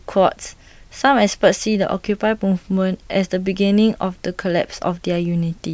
Quartz some experts see the occupy movement as the beginning of the collapse of their unity